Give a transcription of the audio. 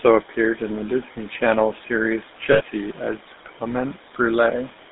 appeared in the Disney Channel's series "Jessie" as "Clement Brulee".